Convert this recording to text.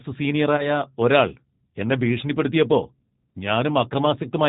senior ഒരാൾ എന്നെ ഭീഷണിപ്പെടുത്തിയപ്പോ ഞാനും അക്രമാസക്തമായി